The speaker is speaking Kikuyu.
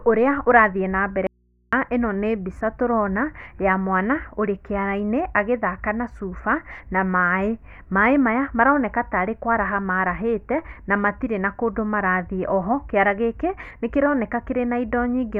ũrĩa ũrathiĩ nambere ĩno nĩ mbica tũrona, ya mwana, ũrĩ kĩara-inĩ, agĩthaka na cuba, na maaĩ. Maaĩ maya maroneka tarĩ kwaraha marahĩte, na matirĩ na kũndũ marathiĩ. Oho, kĩara gĩkĩ, nĩkĩroneka kĩrĩ na indo nyingĩ